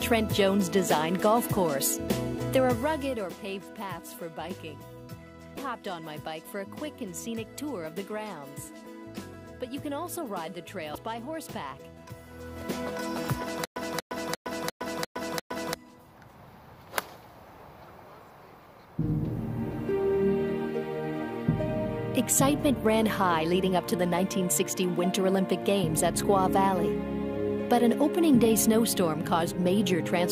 Trent Jones designed golf course. There are rugged or paved paths for biking. hopped on my bike for a quick and scenic tour of the grounds. But you can also ride the trails by horseback. Excitement ran high leading up to the 1960 Winter Olympic Games at Squaw Valley. But an opening day snowstorm caused major